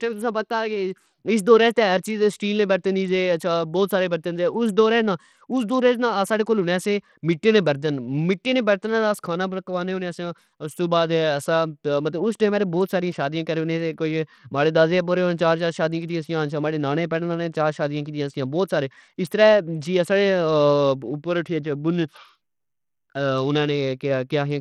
ٹم تسا کی پتا کہ اس دوراچ نا ساڑے کول ہونے سے مٹی نے برتن مٹی نے برتن نال آس کھانا پکوانے سیا .استو بعد اسا مطلب اس ٹئم تہ بوت ساری شادیاں کرنے سے ماڑے دادے ابو اورا چار شادیاں کیتیا سیا ماڑے نانے چار شادیاں کیتیا سیا بوت سارے اسطرع ساڑے اوپربن انا نے کہ آکھنے